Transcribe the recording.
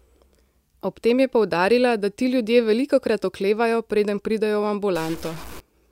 Ob tem je poudarila, da ti ljudje velikokrat oklevajo, preden pridejo v ambulanto.